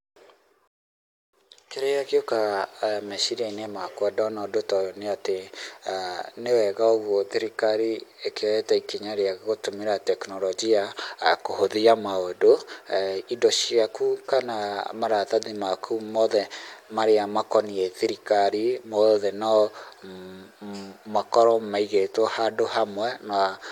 Kĩrĩa gĩũkaga meciria-inĩ makwa ndona ũndũ toyũ nĩ atĩ, nĩ wega ũgwo thirikari ĩkĩoyete ikinya rĩa gũtũmĩra teknorojia kũhũthia maũndũ. Indo ciaku kana maratathi maku mothe marĩa makoniĩ thirikari mothe no makorwo maigĩtwo handũ hamwe, na